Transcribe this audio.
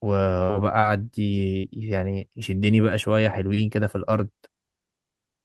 وهو بقى قعد ي- يعني يشدني بقى شويه حلوين كده في الارض